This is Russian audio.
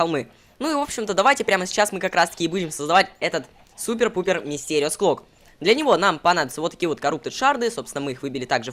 холмы. Ну и, в общем-то, давайте прямо сейчас мы как раз-таки и будем создавать этот супер-пупер Мистериус Клок. Для него нам понадобятся вот такие вот коррупты шарды, собственно, мы их выбили также